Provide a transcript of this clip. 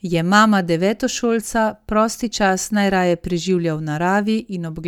Je mama devetošolca, prosti čas najraje preživlja v naravi in ob